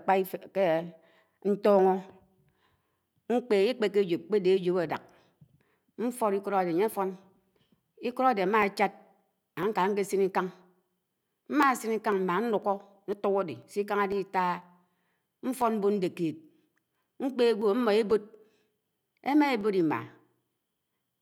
ákpa kē ñtono, ékpeké àj́o̱p k̄pede ájo̱p ádak, ñto̱p Iko̱t áde ánye áton. Iko̱t áde ámachàt àka ñkesin Ikáng mmásin, Ikáng m̄ma, àmi nlo̱ku nto̱h àde sè Ikang álitàha, ñfud m̄bo̱n àto̱kéd, ñkpe ágwo ámno̱ ébo̱d, emabo̱d Im̄ma̱